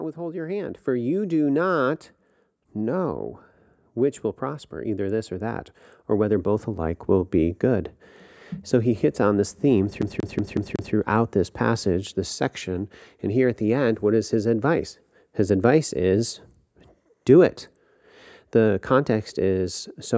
withhold your hand, for you do not know which will prosper, either this or that, or whether both alike will be good. So he hits on this theme throughout this passage, this section, and here at the end, what is his advice? His advice is do it. The context is sowing